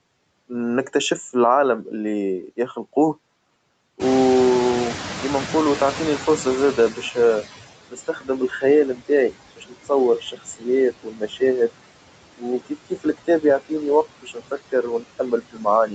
نكتشف العالم الي يخلقوه، و كيما نقولو تعطيني الفرصة زادا باش نستخدم الخيال متاعي باش نتصور الشخصيات والمشاهد وكيف كيف الكتاب يعطيني وقت باش نفكر ونتأمل في المعاني